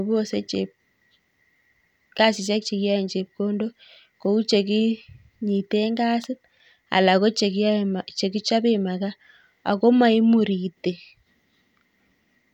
kasisiek chekiyae ing' chepkondok kou chekinyiten gasit alak ko chekiyae chekichobe makaa ako maimurite